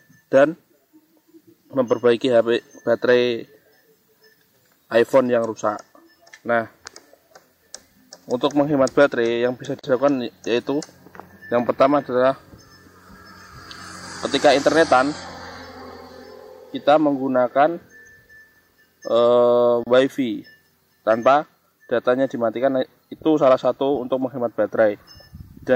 dan memperbaiki HP baterai iPhone yang rusak. Nah, untuk menghemat baterai yang bisa dilakukan yaitu yang pertama adalah ketika internetan kita menggunakan uh, WiFi tanpa datanya dimatikan itu salah satu untuk menghemat baterai